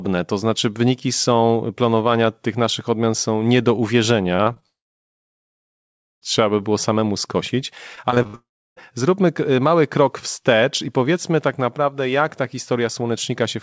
to znaczy wyniki są, planowania tych naszych odmian są nie do uwierzenia. trzeba by było samemu skosić. Ale zróbmy y, mały krok wstecz i powiedzmy tak naprawdę, jak ta historia słonecznika się w